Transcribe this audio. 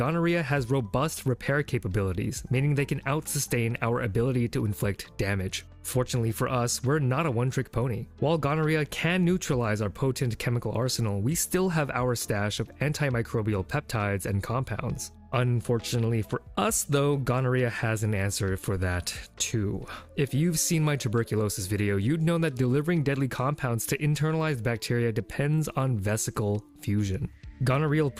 gonorrhea has robust repair capabilities, meaning they can out-sustain our ability to inflict damage. Fortunately for us, we're not a one-trick pony. While gonorrhea can neutralize our potent chemical arsenal, we still have our stash of antimicrobial peptides and compounds. Unfortunately for us though, gonorrhea has an answer for that too. If you've seen my tuberculosis video, you'd know that delivering deadly compounds to internalized bacteria depends on vesicle fusion. Gonorrheal